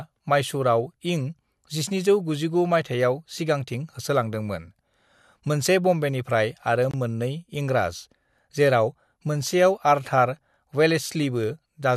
माइसुरआव इं 1799 माइथायाव सिगांथिं होसोलांदोंमोन, मोनसे ब'म्बेनिफ्राय आरो मोननै इंराज, जेराव मोनसेयाव आर्थार वेलेस्लिबो